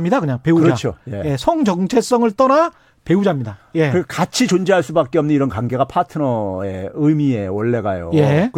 그냥 배우자. 그렇죠. 예. 예, 성 정체성을 떠나 배우자입니다. 예. 그 같이 존재할 수밖에 없는 이런 관계가 파트너의 의미의 원래가요. 예.